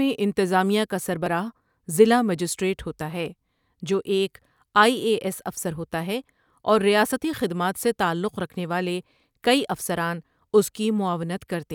میں انتظامیہ کا سربراہ ضلع مجسٹریٹ ہوتا ہے، جو ایک آئی اے ایس افسر ہوتا ہے اور ریاستی خدمات سے تعلق رکھنے والے کئی افسران اس کی معاونت کرتے